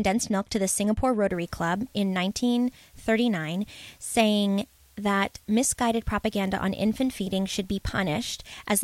condensed milk to the Singapore Rotary Club in 1939, saying that misguided propaganda on infant feeding should be punished as the